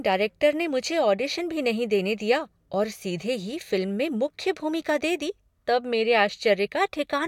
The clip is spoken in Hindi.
डायरेक्टर ने मुझे ऑडिशन भी नहीं देने दिया और सीधे ही फ़िल्म में मुख्य भूमिका दे दी तब मेरे आश्चर्य का ठिकाना